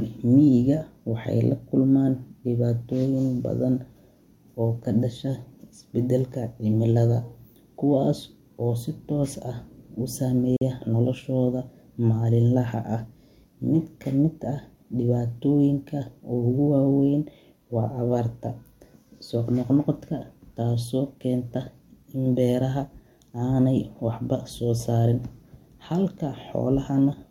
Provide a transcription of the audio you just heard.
miiga waxeey la kulmaan dibatoyin badan oo sameeya nolosha malin laha, taas oo keenta in beeraha aay waxba soo saarin,